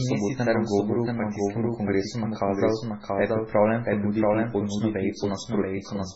Kim je sicer v sobotnem nagovoru partijskemu kongresu nakazal, da je pripravljen ponuditi oljčno vejico nasprotnikom.